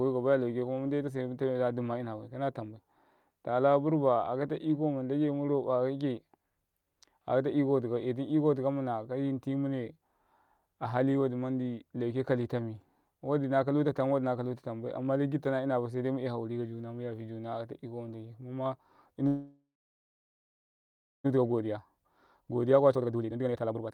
ɗafuka bai lauke kum se ka ndetu mutameda dumma ϓina bai kana tamba tala burba akataiko ma ndage muroka kake akata iko ma ndane muroka kake akata ikoti kau eti iko tika mana kayintimune ahali waɗȉ mandi lauke kai tami waɗȉ nakalu ta tam waɗȉna kalu to tambai amma dai ɡiɗta na ina bai se dai mu ϓai hakuri kajuna muyafi juna akata iko ma ndaɡai kuma ma inutuka ɡodiya ɡodiya kuwa cauta dole dondi kane katala burba